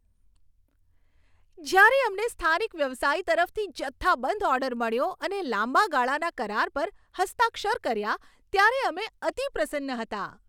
જ્યારે અમને સ્થાનિક વ્યવસાય તરફથી જથ્થાબંધ ઓર્ડર મળ્યો અને લાંબા ગાળાના કરાર પર હસ્તાક્ષર કર્યા ત્યારે અમે અતિપ્રસન્ન હતાં.